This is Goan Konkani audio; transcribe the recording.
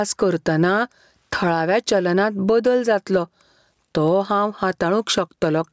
करतना थळाव्या चलनांत बदल जातलो तो हांव हाताळूंक शकतलों